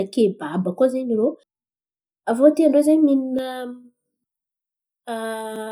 kebaba koa zen̈y irô. Avô tian-drô zen̈y mihin̈ana